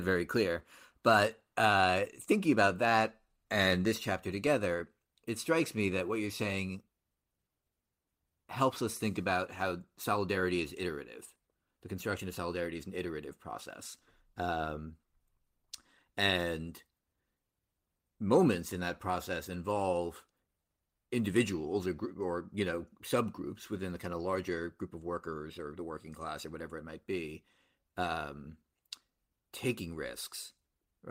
very clear. But uh, thinking about that and this chapter together, it strikes me that what you're saying helps us think about how solidarity is iterative. The construction of solidarity is an iterative process. Um, and moments in that process involve individuals or group or you know subgroups within the kind of larger group of workers or the working class or whatever it might be um, taking risks